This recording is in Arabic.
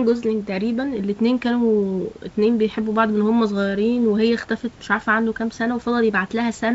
جوزلينج تقريبا الاتنين كانوا اتنين بيحبوا بعض من هم صغيرين وهي اختفت مش عارفة عنه كام سنة وفضل يبعت لها سنة